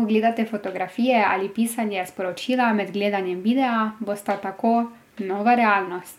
gledate fotografije ali pisanje sporočila med gledanjem videa bosta tako nova realnost.